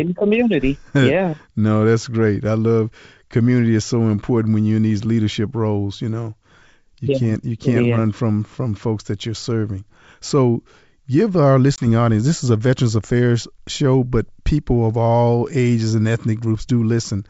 in community. Yeah. no, that's great. I love community is so important when you're in these leadership roles. You know, you yeah. can't you can't yeah. run from from folks that you're serving. So give our listening audience this is a veterans affairs show but people of all ages and ethnic groups do listen